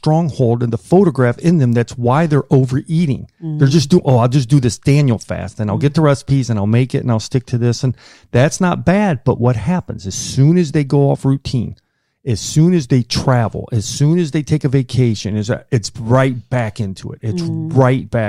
stronghold and the photograph in them. That's why they're overeating. Mm. They're just do oh, I'll just do this Daniel fast and I'll get the recipes and I'll make it and I'll stick to this. And that's not bad. But what happens as soon as they go off routine, as soon as they travel, as soon as they take a vacation, is it's right back into it. It's mm right back